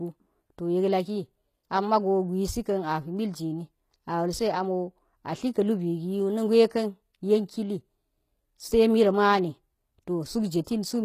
to yek lalk am ma go a hwi miljini awal syi de a tli klubi giyo nge ka̱n de a suk jetiti suk